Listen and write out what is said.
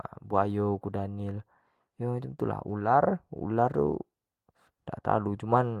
buayo, kuda nil yo macam tu lah, ular- ular tu dak terlalu cuman